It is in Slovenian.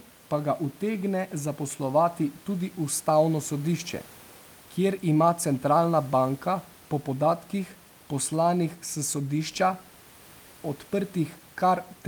pa ga utegne zaposlovati tudi ustavno sodišče, kjer ima centralna banka po podatkih, poslanih s sodišča, odprtih kar